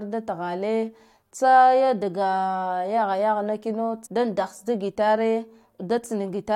da thale tsaya diga yahayahena kino da dashdigitare da tsingitare